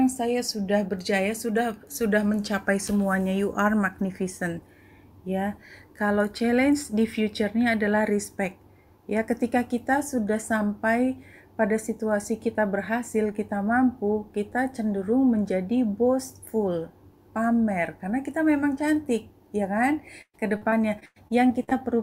saya sudah berjaya, sudah sudah mencapai semuanya. You are magnificent. Ya kalau challenge di future-nya adalah respect. Ya, ketika kita sudah sampai pada situasi kita berhasil, kita mampu, kita cenderung menjadi boastful, pamer karena kita memang cantik, ya kan? Kedepannya yang kita perlu